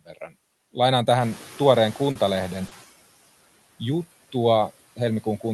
verran. Lainaan tähän tuoreen kuntalehden juttua. Helmikuun